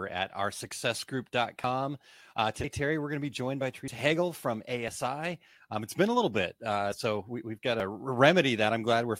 at oursuccessgroup.com. Uh, today, Terry, we're going to be joined by Theresa Hegel from ASI. Um, it's been a little bit, uh, so we, have got to remedy that. I'm glad we're